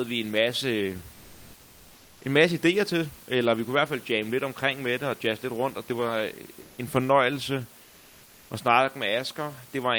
vi en masse en masse idéer til, eller vi kunne i hvert fald jamme lidt omkring med det og jazz lidt rundt, og det var øh, en fornøjelse at snakke med Asker. Det var